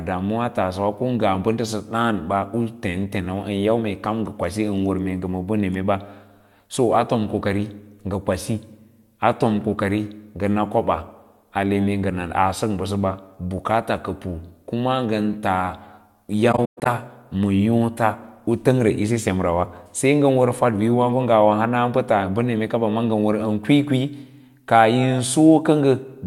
damuwa taasəwa ngaa banda sa ɗaan ɓa u tentenawa an yau mbe kan nga kwasi don an war mee nga ana ba nemeɓa so a tom kokari nga kwasi a tom kokari nga na koɓas, a mee nga nan aa sak bəgəba bukats ka pulu kuna nga tas yats ma yoots u təngre isi sem rawa sai ngan war fad wiiyo waàgo ngaa hana a ba taa newa kanaga war an kwiikwii kaah yin sokə ngə